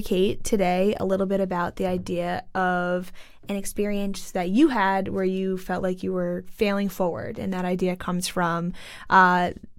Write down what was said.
Kate today a little bit about the idea of an experience that you had where you felt like you were failing forward. And that idea comes from uh,